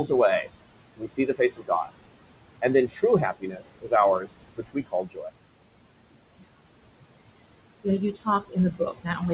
away, we see the face of God. And then true happiness is ours, which we call joy. Yeah. You know, you talk in the book not only about the